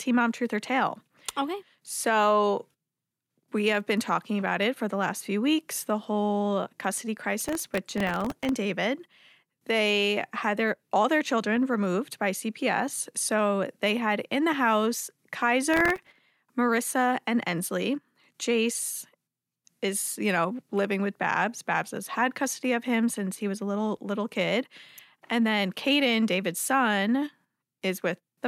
Teen Mom Truth or Tale. Okay. So we have been talking about it for the last few weeks the whole custody crisis with Jenelle and David. They had their all their children removed by CPS. So they had in the house Kaiser, Marissa, and Ensley. Jace is, you know, living with Babs. Babs has had custody of him since he was a little little kid. And then Caden, David's son, is with the